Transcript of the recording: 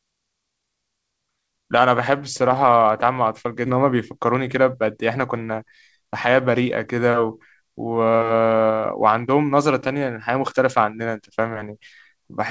لا انا بحب الصراحه اتعامل مع الاطفال جدا ان هما بيفكروني كده بقد إيه احنا كنا في حياه بريئه كده و... و... وعندهم نظره تانية للحياه مختلفه عننا انت فاهم يعني بحس